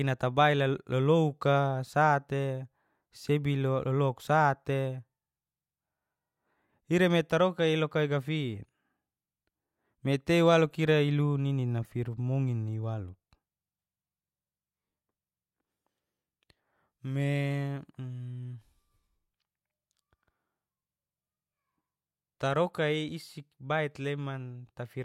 ni natabail lolouka sate sebi lolouk sate ira me taroki loka gafin, me tei waluk ira ilu nini nafirimomin iwalu. Me taroka isik bait leman tafiraduk